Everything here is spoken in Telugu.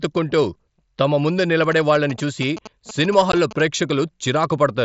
వెతుక్కుంటూ, తమ ముందు నిలబడే వాళ్ళని చూసి సినిమా హాల్లో ప్రేక్షకులు చిరాకు పడతారు.